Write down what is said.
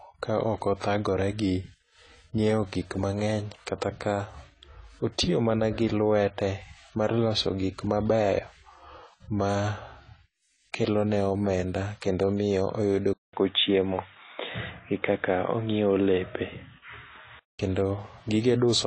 kaoko dhagore gi nyieo gik mang'eny kata ka otiyo mana gi lwete mar loso gik mabeyo makelo ne omenda kendo miyo oyudo kaka ochiemo gi kaka onyieo lepe kendo gige duso